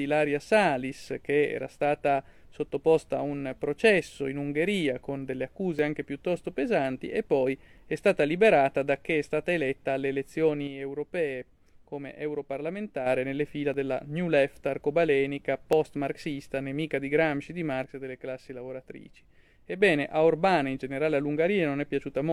Laria Salis, che era stata sottoposta a un processo in Ungheria con delle accuse anche piuttosto pesanti e poi è stata liberata da che è stata eletta alle elezioni europee come europarlamentare nelle fila della New Left arcobalenica post-marxista, nemica di Gramsci, di Marx e delle classi lavoratrici. Ebbene, a Orbán e in generale all'Ungheria non è piaciuta